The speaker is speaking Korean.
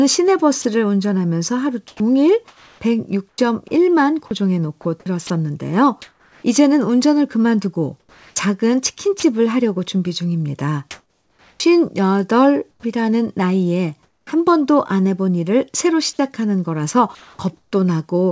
시내버스를 운전하면서 하루 종일 106.1만 고정해 놓고 들었었는데요. 이제는 운전을 그만두고 작은 치킨집을 하려고 준비 중입니다. 58이라는 나이에 한 번도 안 해본 일을 새로 시작하는 거라서 겁도 나고